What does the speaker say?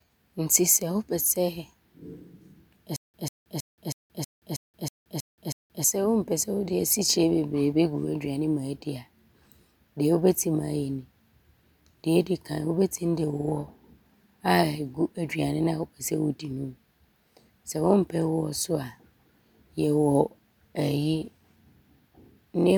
Nti sɛ wopɛ sɛ wompɛ sɛ wode asikyire bebree bɛgu w’aduane mu adi a, deɛ wobɛtim ayɛ ni. Deɛ ɔdi kan wobɛtim de woɔ aagu aduane no a wopɛ sɛ wodi no sɛ wompɛ woɔ nso a yɛwɔ nnoɔma